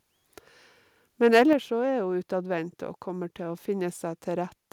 Men ellers så er hun utadvendt og kommer til å finne seg til rette